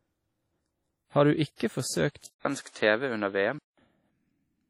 Har du ikke forsøkt svensk TV under VM?